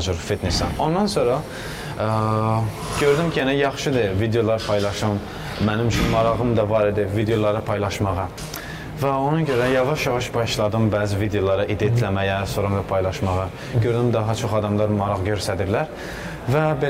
fitnessən. Ondan sonra ə, e, gördüm ki, yəni yaxşıdır, videolar paylaşım. Mənim üçün marağım da var idi videoları paylaşmağa. Və ona görə yavaş-yavaş başladım bəzi videolara editləməyə, sonra da paylaşmağa. Gördüm daha çox adamlar maraq göstərirlər və